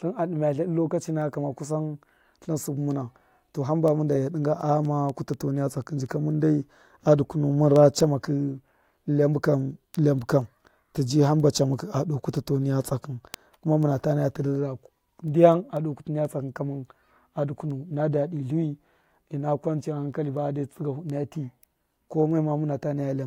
ltṫn a dṫma ltadṫ lokachi nakaka ma kusan ltṫn sṫbṫ muna, to, hṫmba mun da iya dṫnga a ghama kutatau niya tsakṫn jika mun dai a duku nuwun mun ra chamakṫ iyabṫ kam iyabṫ kam tṫ ji hamba chamakṫ a do kutato niya chakṫn, kuma muna ta naya nduym tṫ dṫ ra kutatau niya tsakṫ, ṫna dadi ltṫwṫ ṫna kwanchiyan hankali da fade tsṫgafu, ṫna ti komai ma muna ta naya iyabṫ